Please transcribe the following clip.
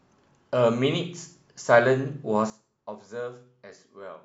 a minute's silence was observed as well